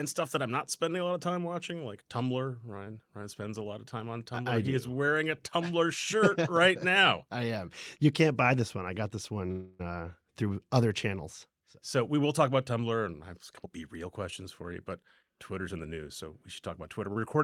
and stuff that I'm not spending a lot of time watching, like Tumblr. Ryan Ryan spends a lot of time on Tumblr. I he do. is wearing a Tumblr shirt right now. I am. You can't buy this one. I got this one uh, through other channels. So we will talk about Tumblr, and I have a couple BeReal questions for you, but Twitter's in the news, so we should talk about Twitter. We're recording